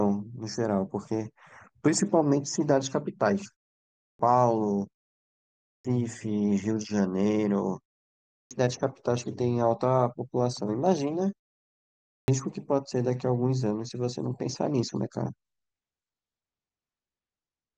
no geral, porque principalmente cidades capitais, Paulo, Recife, Rio de Janeiro, cidades capitais que têm alta população. Imagina risco que pode ser daqui a alguns anos se você não pensar nisso, né, cara?